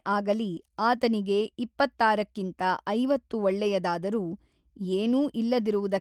ಆಗಲಿ ಆತನಿಗೆ ಇಪ್ಪತ್ತಾರಕ್ಕಿಂತ ಐವತ್ತು ಒಳ್ಳೆಯದಾದರೂ, ಏನೂ ಇಲ್ಲದಿರುವುದಕ್ಕಿಂತ